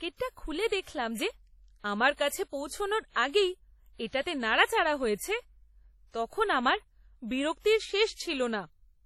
প্যাকেটটা খুলে দেখলাম যে আমার কাছে পৌঁছানোর আগেই এটাতে নাড়াচাড়া হয়েছে, তখন আমার বিরক্তির শেষ ছিল না!